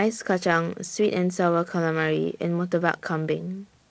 Ice Kachang Sweet and Sour Calamari and Murtabak Kambing